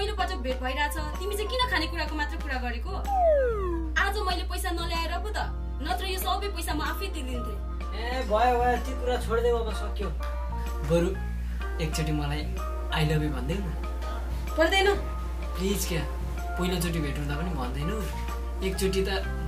पहिलो पटक भेट भइरहेछ तिमी चाहिँ किन खानेकुराको मात्र कुरा गरेको आज मैले पैसा नल्याएर पो त नत्र यो सबै पैसा म आफै दिइदिन्थेँ ए भयो भयो त्यो कुरा छोडिदेऊ अब सक्यो बरु एकचोटि मलाई आई लभ यु भन्दैन पर्दैन प्लिज क्या पहिलोचोटि भेट हुँदा पनि भन्दैनौ एकचोटि त